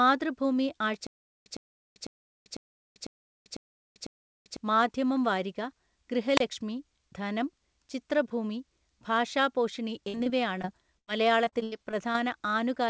മാതൃഭൂമി ആഴ്ച്ചപ്പതിപ്പ്, മാധ്യമം വാരിക, ഗൃഹലക്ഷ്മി, ധനം, ചിത്രഭൂമി, ഭാഷാപോഷിണി എന്നിവയാണ് മലയാളത്തിലെ പ്രധാന